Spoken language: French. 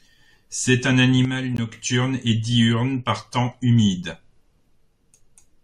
C'est un animal nocturne et diurne par temps humide.